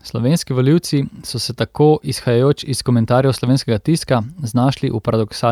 Slovenski volivci so se tako, izhajajoč iz komentarjev slovenskega tiska, znašli v paradoksalni